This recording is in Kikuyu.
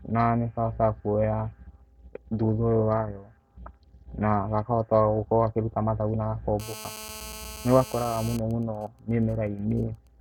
na nĩ kahotaga kuoya thutha ũyũ wayo na gakahota gũkorwo gakĩruta mathagu na gakombũka. Nĩ ũgakoraga mũno mũno mĩmera-inĩ,